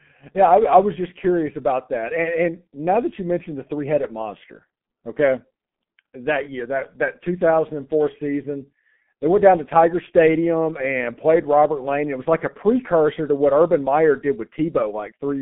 Yeah, I, I was just curious about that. And, and now that you mentioned the three-headed monster, okay, that year, that that 2004 season, they went down to Tiger Stadium and played Robert Lane. It was like a precursor to what Urban Meyer did with Tebow, like three